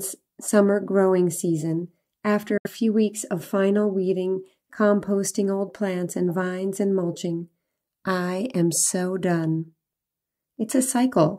summer growing season, after few weeks of final weeding composting old plants and vines and mulching. I am so done. It's a cycle.